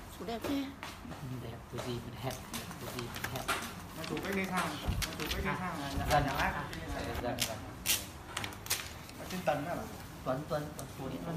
số đẹp thế đẹp cái gì mà đẹp nhà chủ cách đây sao à, à nhà, à, nhà, nhà bác cách đây sao dạ, trên tầng đó tuấn tuấn tuấn tuấn tuấn